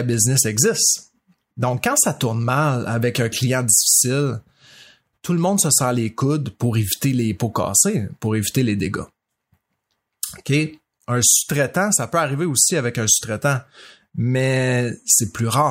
business existe. Donc, quand ça tourne mal avec un client difficile, tout le monde se sent les coudes pour éviter les pots cassés, pour éviter les dégâts. OK? Un sous-traitant, ça peut arriver aussi avec un sous-traitant mais c'est plus